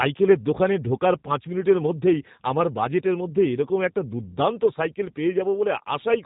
সাইকেলের দোকানে ঢোকার পাঁচ মিনিটের মধ্যেই আমার বাজেটের মধ্যে এরকম একটা দুর্দান্ত সাইকেল পেয়ে যাবো বলে আশাই